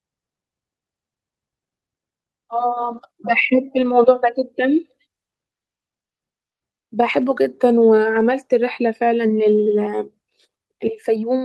اه بحب الموضوع ده جدا بحبه جدا وعملت الرحلة فعلا لل- للفيوم